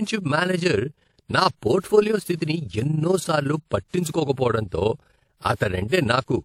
manager నా portfolio స్థితిని ఎన్నో సార్లు పట్టించుకోకపోవడంతో అతడంటే నాకు